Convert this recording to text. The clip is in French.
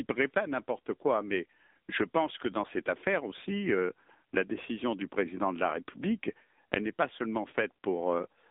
pas n'importe quoi, mais je pense que dans cette affaire aussi, euh, la décision du président de la République, elle n'est pas seulement faite pour euh,